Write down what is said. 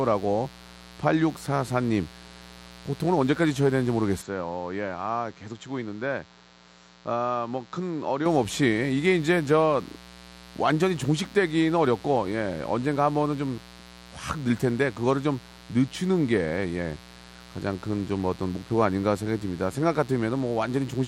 라고. 8644님, 호통을 언제까지 쳐야 되는지 모르겠어요. 예, 아, 계속 치고 있는데, 아, 뭐 큰 어려움 없이, 이게 이제 저, 완전히 종식되기는 어렵고, 예, 언젠가 한번은 좀 확늘 텐데 그거를 좀 늦추는 게 예. 가장 큰 좀 어떤 목표가 아닌가 생각이 듭니다. 생각 같으면 은뭐 완전히